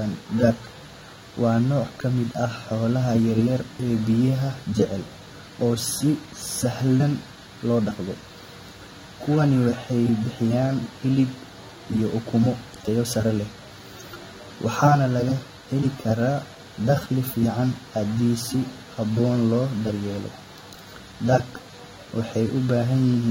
duck, waa nooc ka mid ah xoolaha yaryar ee biyaha jecel oo si sahlan loo dhaqdo. Kuwaani waxay bixiyaan hilib iyo ukumo tayo sare leh, waxaana laga heli karaa dakhli fiican haddii si habboon loo daryeelo. Duck waxay u baahan yihiin